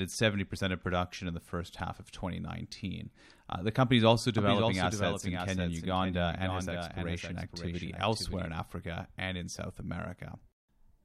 70% of production in the first half of 2019. Uh, the company is also developing assets in Kenya and Uganda and has exploration activity elsewhere in Africa and in South America.